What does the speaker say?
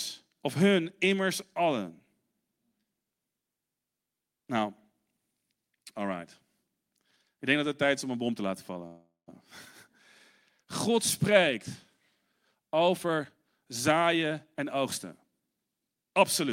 of hun immers allen. Nou, alright. Ik denk dat het tijd is om een bom te laten vallen. God spreekt over zaaien en oogsten. Absoluut.